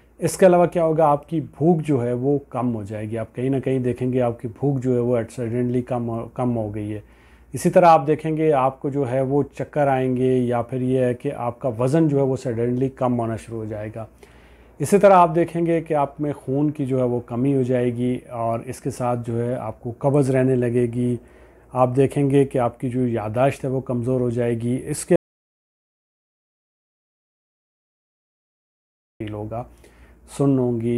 इसके अलावा क्या होगा आपकी भूख जो है वो कम हो जाएगी आप कहीं ना कहीं देखेंगे आपकी भूख जो है वो एक्सीडेंटली कम कम हो गई है इसी तरह आप देखेंगे आपको जो है वो चक्कर आएंगे या फिर ये है कि आपका वज़न जो है वो सडनली कम होना शुरू हो जाएगा इसी तरह आप देखेंगे कि आप में खून की जो है वो कमी हो जाएगी और इसके साथ जो है आपको कब्ज़ रहने लगेगी आप देखेंगे कि आपकी जो यादाश्त है वो कमज़ोर हो जाएगी इसके फील होगा सुन होंगी